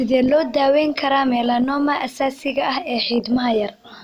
Sidee loo daweyn karaa melanoma asaasiga ah ee xiidmaha yar?